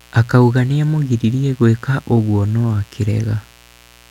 akauga nĩamũgiririe gwĩka ũguo no akĩrega